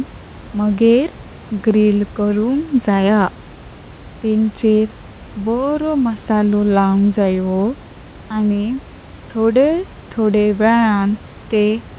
मागेर ग्रिल करूनक जाय। तेन्चेर बारो मसालो लावक जायो आनी थोडे थोडे वेळान तेह